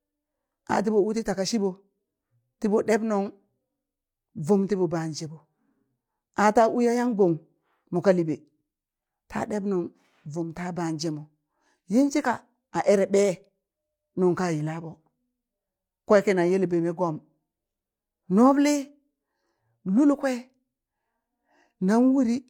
a tiɓo u ti taka shiɓo tiɓo ɗeb nung vum tiɓo ban jeɓo ata u yayang gong moka liɓe ta ɗeb nung vum ta ban jemo yinshika a ere ɓe non ka yila ɓo kwe kinan yele beme gom nobli, lulkwe nan uri